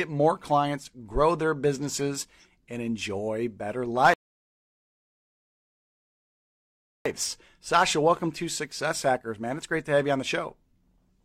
more clients, grow their businesses, and enjoy better lives. Sasha, welcome to Success Hackers, man. It's great to have you on the show.